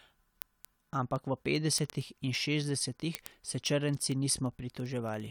Ampak v petdesetih in šestdesetih se črnci nismo pritoževali.